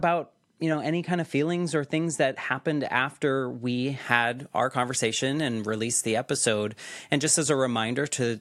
about you know any kind of feelings or things that happened after we had our conversation and released the episode and just as a reminder to